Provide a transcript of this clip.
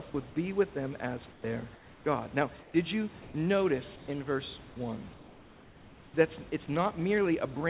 will be with them as their God. Now, did you notice in verse 1? That's, it's not merely a brand